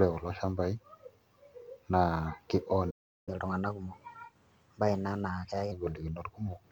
kulo shambai naa kiown iltung'anak kumok embaye ina naa keyaki ngolikinot kumok